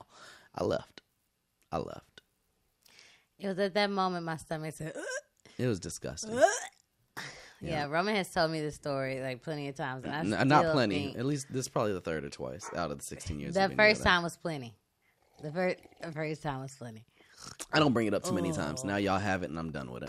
I left. I left. It was at that moment my stomach said. It was disgusting. yeah. yeah. Roman has told me this story like plenty of times, and I not plenty. Think, at least this is probably the third or twice out of the sixteen years. The first time was plenty. The first the first time was plenty. I don't bring it up too Ooh. many times. Now y'all have it, and I'm done with it.